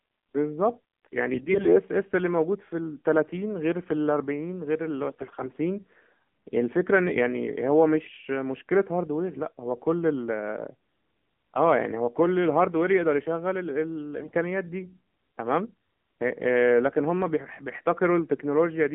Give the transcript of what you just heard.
بالظبط يعني الدي ال اس اس اللي موجود في ال 30 غير في ال 40 غير اللي في ال 50 يعني الفكرة إن يعني هو مش مشكلة هاردوير لا هو كل ال اه يعني هو كل الهاردوير يقدر يشغل ال... الإمكانيات دي تمام آه، آه، لكن هم بيح- بيحتكروا التكنولوجيا